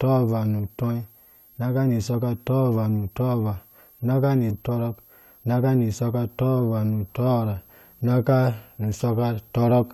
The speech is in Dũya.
tɔɔvaa nu utɔi, unakka nu isɔkka tɔɔvaa nu utɔɔvaa unakka nu utɔrɔk, unakka nu isɔkka tɔɔvaa nu utɔɔrha unakka nu isɔkka atɔrɔk,